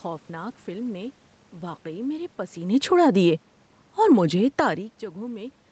خوفناک فلم نے واقعی میرے پسینے چھڑا دیے اور مجھے تاریک جگہوں میں